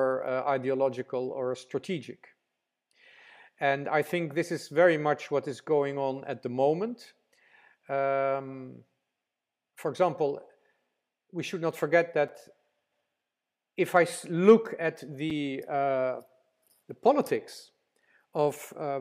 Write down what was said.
uh, ideological or strategic. And I think this is very much what is going on at the moment. Um, for example, we should not forget that if I look at the uh, the politics of uh,